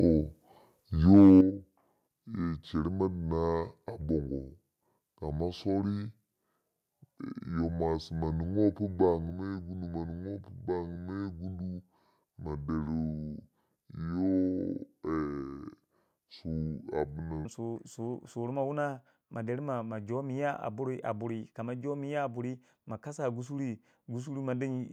so yoḥ yicherma dina a bongo ka ma sauri yoh mwasi mo ningu ti da ningwa ta dangu mo yi gunu mo ningwa ta dan gu mo yi gunu ma deru yo su abunnan su- su- su suru mo wuna ma der ma ma choni yo a buri a buri ka mo choni yo a buri ma kasa gusuri gusur ma denyi